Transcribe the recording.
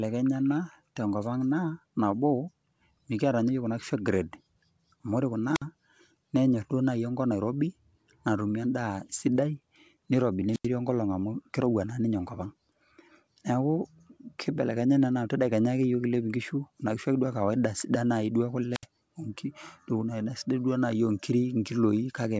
eibelekenya ena te enkop aang' naa nabo, mekiata ninye yiok Kuna kishu e grade, amu ore Kuna nenyor duo enkop nairobi, natumie endaa sidai, neirobi nemetii enkolong' amu keirouwa naa ninye enkop aang'. Neaku keibelekenya naa amu ke tadekenya ake yiok kilep inkishu , Kuna kishu naa e kawaidaa duo e kulle o nkirik, naa kitoduo duo ajo aisidai duo inkiri o nkiloi kake